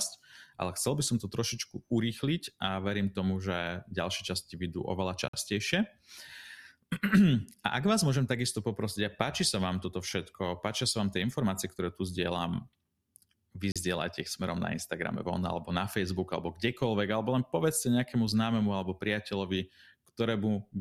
ale chcel by som to trošičku urýchliť a verím tomu, že ďalšie časti vydú oveľa častejšie. A ak vás môžem takisto poprosiť, a páči sa vám toto všetko, páčia sa vám tie informácie, ktoré tu zdieľam, vyzdielajte ich smerom na Instagrame von alebo na Facebook alebo kdekoľvek, alebo len povedzte nejakému známemu alebo priateľovi, ktorému by